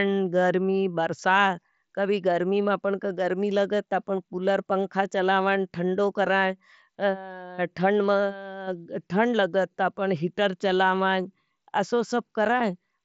थन, गर्मी, बरसा, कभी गर्मी में आपका गर्मी लगत। ता पण कूलर, पंखा चलावान, थंडो कराएं, थन में थन लगत, ता पण हीटर चलावान, असो सब कराएं।